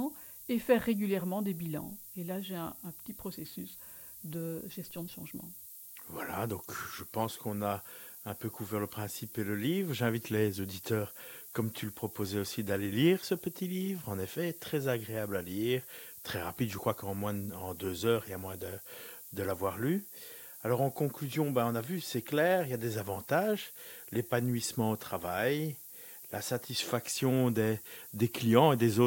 et faire régulièrement des bilans. Et là, j'ai un, petit processus de gestion de changement. Voilà, donc je pense qu'on a un peu couvert le principe et le livre. J'invite les auditeurs, comme tu le proposais aussi, d'aller lire ce petit livre. En effet, très agréable à lire, très rapide. Je crois qu'en moins en deux heures, il y a moins de, de l'avoir lu. Alors en conclusion, ben, on a vu, c'est clair, il y a des avantages, l'épanouissement au travail, la satisfaction des, des, clients et des